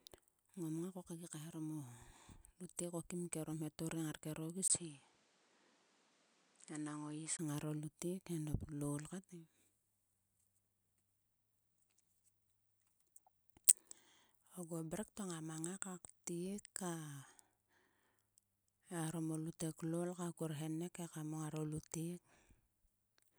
Ngom ngai kok gi kaehaarom o lutek kim kim kero mhetor ri ngar kero gis he. Enang o is ngaro lutekhe nop loul kat e. Oguo mrek to ngam ngai ka ktek ka charom o lutek loul ka kur henek ekam ngaro lutek.